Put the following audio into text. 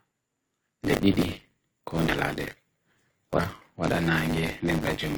nididi kondeta lade. wada nanghe, nindem wada jemma.